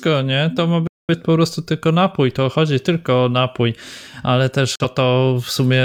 nie? To ma być po prostu tylko napój, to chodzi tylko o napój, ale też o to w sumie